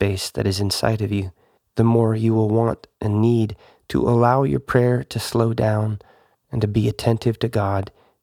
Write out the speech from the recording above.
space that is inside of you, the more you will want and need to allow your prayer to slow down and to be attentive to God